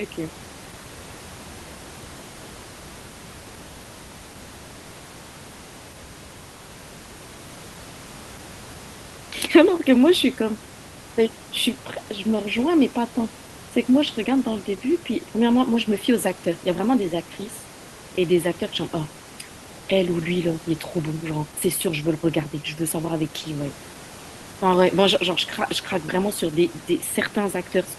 ok. Alors que moi, je suis comme... Mais je suis pr- je me rejoins, mais pas tant. C'est que moi, je regarde dans le début, puis premièrement, moi, je me fie aux acteurs. Il y a vraiment des actrices et des acteurs que j'aime. Oh, elle ou lui, là, il est trop bon, genre. C'est sûr, je veux le regarder. Je veux savoir avec qui il va être. En vrai, moi, genre, genre, je cra- je craque vraiment sur des, des- certains acteurs